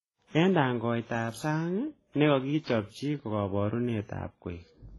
Eng tangoitab sang nekokichobchi kaborunet ab koik